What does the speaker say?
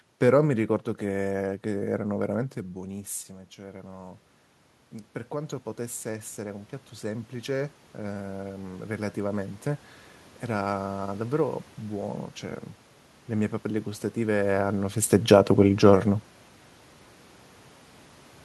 però mi ricordo che, che erano veramente buonissime, cioè erano Mhmm, per quanto potesse essere un piatto semplice, ehm, relativamente, era davvero buono, cioè le mie papille gustative hanno festeggiato quel giorno.